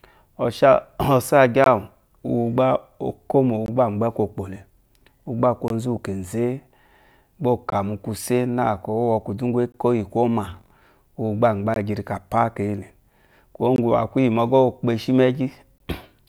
ósù ágya ókomo úmú gbá agbe ko kpole uwu gba aku ozu wu keze ko oka mu kuse meko iyi koma uwu gba agba agirika apa keyile, koma gu okpeshi